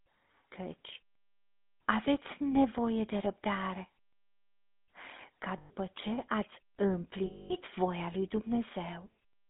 Căci aveți nevoie de răbdare, ca după ce ați împlinit voia lui Dumnezeu,